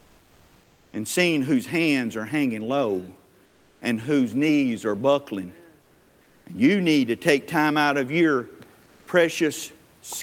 and seeing whose hands are hanging low and whose knees are buckling. And you need to take time out of your precious